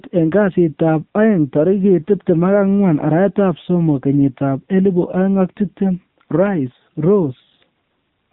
en Kasitab aeng tarigit 24/03/2020: Rice, Rose,